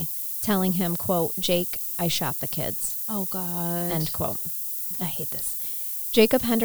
telling him, quote, "Jake, I shot the kids." Oh god. End quote. I hate this. Jacob